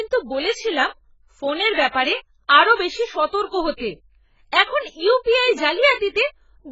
কিন্তু বলেছিলাম ফোনের ব্যাপারে আরও বেশি সতর্ক হতে। এখন ইউপিআই জালিয়াতিতে